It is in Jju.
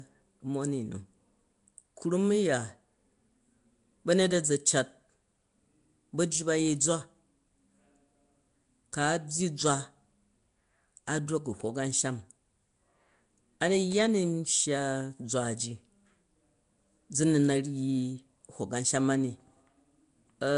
money na krum iya ba̱nyet a̱ za cat ba̱jju a̱ yei ziva, ka a̱ byyi zwa a drok u̱ hok a̱nsham. A nu yya ni n shya zwa ji za na̱ ryyi hok a̱nsham ni